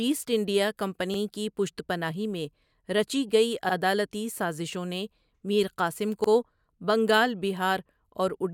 asset India Company کی پشت پناہی میں رچی گیؑ عدالتی سازشوں نے میر قاسم کو بنگال، بہار اور